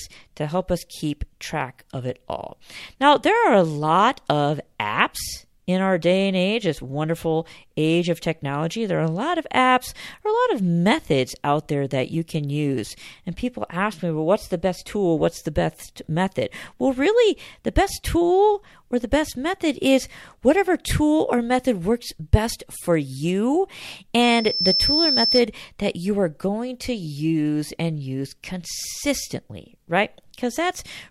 to help us keep track of it all. Now, there are a lot of apps in our day and age, this wonderful age of technology, there are a lot of apps or a lot of methods out there that you can use. And people ask me, well, what's the best tool? What's the best method? Well, really, the best tool or the best method is whatever tool or method works best for you and the tool or method that you are going to use and use consistently, right? because that's